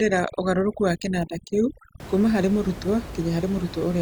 ũgarũrũku wa kĩnanda kĩu kuuma harĩ mũrutwo nginya harĩ mũrutwo